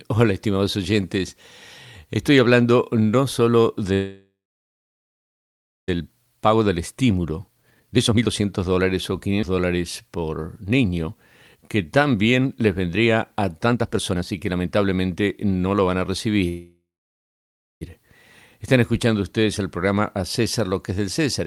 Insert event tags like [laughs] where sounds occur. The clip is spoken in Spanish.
[laughs] Hola, estimados oyentes. Estoy hablando no solo del pago del estímulo, de esos 1.200 dólares o 500 dólares por niño, que también les vendría a tantas personas y que lamentablemente no lo van a recibir. Están escuchando ustedes el programa A César lo que es del César.